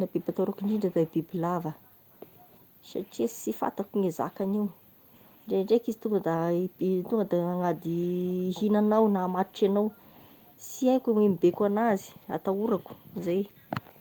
biby atahorako indrindra da ny biby lava, satria sy fantako ny zakan'io, ndraidraiky izy tonga da tonga da nagnaty ihinagnao na hamatotra agnao sy aiko ny mibaiko anazy atahorako zay.